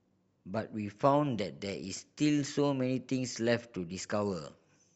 but we found that there is still so many things left to discover